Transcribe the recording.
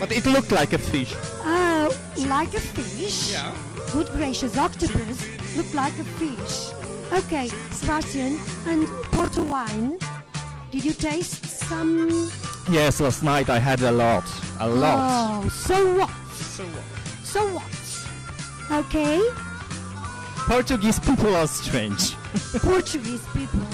But it looked like a fish. Uh, like a fish? Yeah. Good gracious, octopus looked like a fish. Okay, Sebastian, and Porto wine. Did you taste some? Yes, last night I had a lot. A lot. Oh, so what? So what? So what? Okay. Portuguese people are strange. Portuguese people